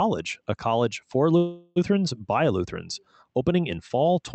College, a college for Lutherans by Lutherans, opening in fall